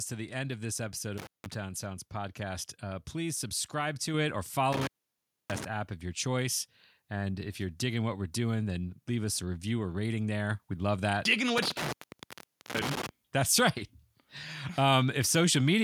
to the end of this episode of Hometown Sounds podcast. Uh, please subscribe to it or follow app of your choice. And if you're digging what we're doing, then leave us a review or rating there. We'd love that. Digging That's right. Um, if social media